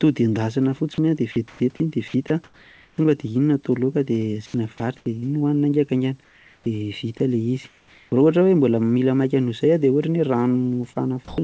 atody hendasina fotsiny an dia vetivety iny dia vita, tonga dia iny no atao laoka dia asina vary dia iny no hohanina haingankaingana, dia vita ilay izy, raha ohatra hoe mbola mila maika noho izay an dia, rano mafana fotsiny